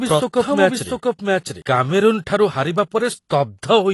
ପ୍ରଥମ ବିଶ୍ୱକପ୍ ମ‍୍ୟାଚ୍‌ରେ କାମେରୁନ୍‌ଠାରୁ ହାରିବା ପରେ ସ୍ତବ୍ଧ